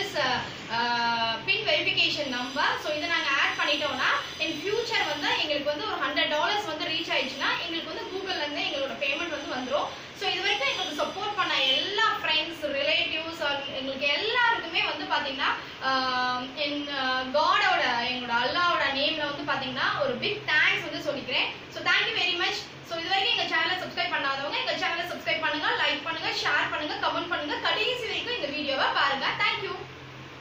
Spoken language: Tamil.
uh, uh, pin verification number so இதை நாங்கள் ஆட் பண்ணிட்டோம்னா in future வந்து எங்களுக்கு வந்து ஒரு ஹண்ட்ரட் டாலர்ஸ் வந்து ரீச் ஆயிச்சுனா எங்களுக்கு வந்து கூகுள்லேருந்து எங்களோட பேமெண்ட் வந்து வந்துடும் ஸோ இது வரைக்கும் எங்களுக்கு சப்போர்ட் பண்ண எல்லா ஃப்ரெண்ட்ஸ் ரிலேட்டிவ்ஸ் எங்களுக்கு எல்லாருக்குமே வந்து in என் காடோட எங்களோட அல்லாவோட நேமில் வந்து பார்த்தீங்கன்னா ஒரு பிக் தேங்க்ஸ் வந்து சொல்லிக்கிறேன் so you very much so இது வரைக்கும் எங்கள் சேனலை சப்ஸ்கிரைப் பண்ணாதவங்க எங்கள் சேனலை